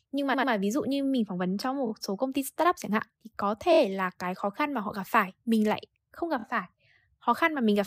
nhưng mà ví dụ như mình phỏng vấn cho một số công ty startup chẳng hạn thì có thể là cái khó khăn mà họ gặp phải mình lại không gặp phải khó khăn mà mình gặp